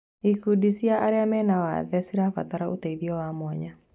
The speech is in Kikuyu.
Ikundi cia arĩa mena mawathe cirabatara ũteithio wa mwanya.